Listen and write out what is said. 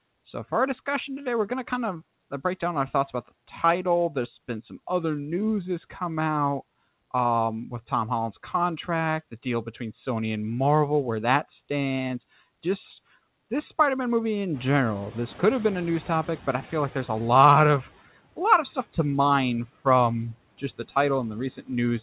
So, for our discussion today, we're going to kind of I break down our thoughts about the title. There's been some other news that's come out um, with Tom Holland's contract, the deal between Sony and Marvel, where that stands. Just this Spider-Man movie in general. This could have been a news topic, but I feel like there's a lot of a lot of stuff to mine from just the title and the recent news